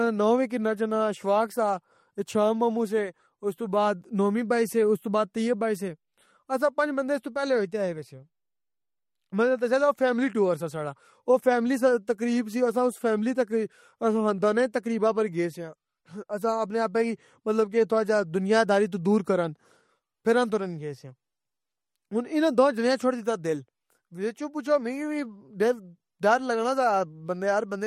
نا ناں وی گِھنّانا چونا اِشفاق سا ، احتشام مامو سے ، اور اس توں باد نومی بھائی سے طیب بھائی سے آسان پنج بندے اس توں پہلے ہوئی کے آئے ہوئے سے ۔ میں تُوسا دساں او فیملی ٹور سا ساڈا ، او فیملی سی تقریب سی آسان اس فیملی دی تقریبا تے گئے سیاں ۔ آساں اپنے آپ بھائی کہ مطلب کے دنیا داری تو دور کرن پھرن تُرن گئے سے ۔ ہون اینا دوییں جنڑیاں چھوڑ دیتا دل، میرے تو پوچھو میرے دل ڈر لگنا سا ، بندے ہر بندے